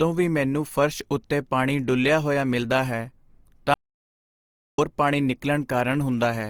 ਵੀ ਮੈਨੂੰ ਫਰਸ਼ ਉੱਤੇ ਪਾਣੀ ਡੁੱਲਿਆ ਹੋਇਆ ਮਿਲਦਾ ਹੈ, ਤਾਂ ਹੋਰ ਪਾਣੀ ਨਿਕਲਣ ਕਾਰਨ ਹੁੰਦਾ ਹੈ।